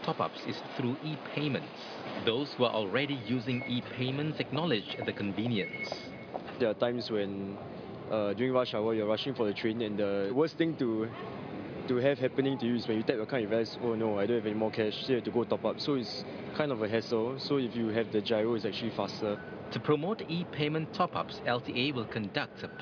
top-ups is through e-payments. Those who are already using e-payments acknowledge the convenience. There are times when uh, during rush hour you're rushing for the train and the worst thing to to have happening to you is when you tap your card, you realize, oh no, I don't have any more cash, so you have to go top up. So it's kind of a hassle. So if you have the Giro, it's actually faster. To promote e-payment top-ups, LTA will conduct a